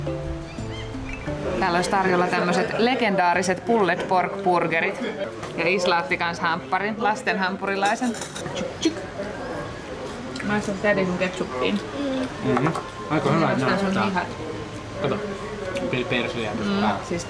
Täällä olisi tarjolla tämmöiset legendaariset pullet pork burgerit. Ja islaatti kans hampparin, lasten hampurilaisen. Tsyk, tsyk. Maistan tädi sun ketsuppiin. Mm-hmm. Aika hyvä, että näyttää. Lihat. Kato, persiä. Mm. Siis